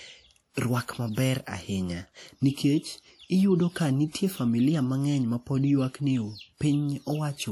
rwak maber ahinya. Nikech iyudo ka nitie familia mangeny ma pod ywak ni piny owacho